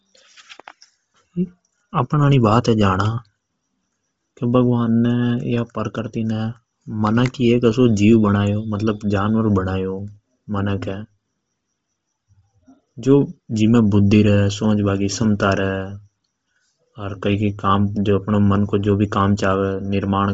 अपण अन बात अ जाणा की भगवान ने मनख ह एक असो जीव बनायो। जिमे सोचबा की क्षमता रे, बुद्धि रे, उ कई को भी निर्माण